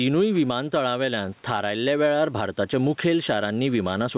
तिनूय विमानतळांवेल्यान थारयल्ल्या वेळार भारताच्या मुखेल शारांनी विमानां